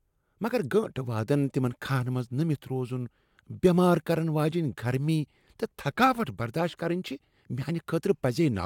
مگر گٲنٹہٕ واد تِمن كھاہن منز نمِتھ روزٗن ، بیمار كرن واجینہِ گرمی تہٕ تھکاوٹ برداشت کرٕنہِ چھٗ میانہِ خٲطرٕ پزی